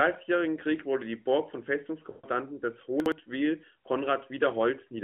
Dreißigjährigen Krieg wurde die Burg vom Festungskommandanten des Hohentwiel Konrad Widerholt